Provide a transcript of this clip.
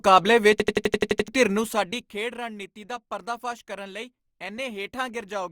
ਮੁਕਾਬਲੇ ਵਿੱਚ ਧਿਰ ਨੂੰ ਸਾਡੀ ਖੇਡ ਰਣਨੀਤੀ ਦਾ ਪਰਦਾਫਾਸ਼ ਕਰਨ ਲਈ ਇੰਨੇ ਹੇਠਾਂ ਗਿਰ ਜਾਓਗੇ।